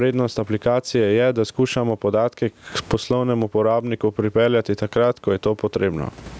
prednost aplikacije je, da skušamo podatke k poslovnemu uporabniku pripeljati takrat, ko je to potrebno.